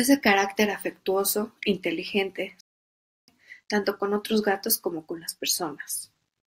de carácter afectuoso, inteligente, tanto con otros gatos como con las personas.